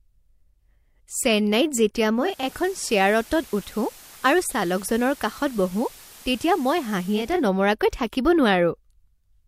চেন্নাইত যেতিয়া মই এখন শ্বেয়াৰ অ'টোত উঠো আৰু চালকজনৰ কাষত বহো তেতিয়া মই হাঁহি এটা নমৰাকৈ থাকিব নোৱাৰো।